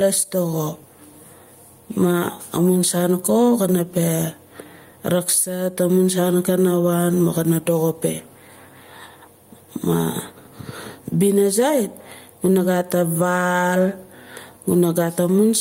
baalas doxo. Amun saan ko kana peh rakzart amun saan kana waan maah kana doxo beh. Maah abina zait kuna gat avaal guna gat amun